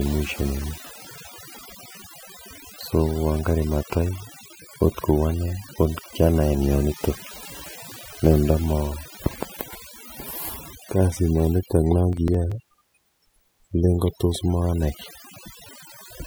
en mwisho nenyin. So, Wangari Mathai akot en ane ko kianai en yuton. Ne ndama kasinanitok ne kiyae, alen tos maanai.